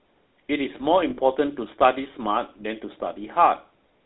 it is more important to study smart than to study hard